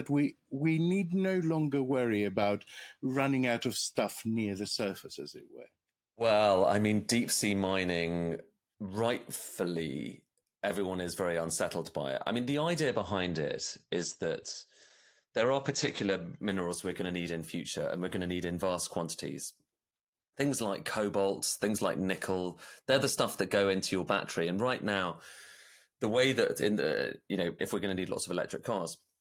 we we need no longer worry about running out of stuff near the surface, as it were? Well, I mean, deep sea mining, rightfully, everyone is very unsettled by it. I mean, the idea behind it is that there are particular minerals we're going to need in future and we're going to need in vast quantities things like cobalt things like nickel they're the stuff that go into your battery and right now the way that in the you know if we're going to need lots of electric cars